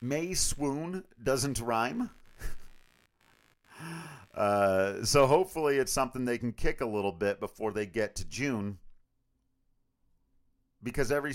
May swoon doesn't rhyme. Uh, so hopefully it's something they can kick a little bit before they get to June because every